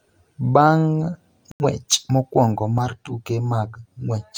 Bang� ng�wech mokwongo mar tuke mag ng�wech,